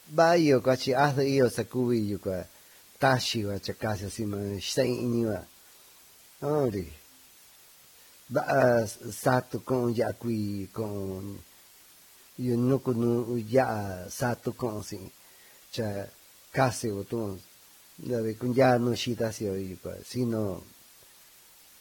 yucua asee yyo saa cuby yaa tashy cha casy yo shyta iñi noombre vaá satu siy ya cuiy coho ñuku yaa satu cundya nusyta sino ma